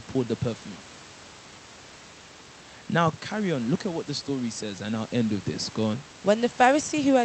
poured the perfume. Now carry on. Look at what the story says, and I'll end with this. Go on. When the Pharisee who had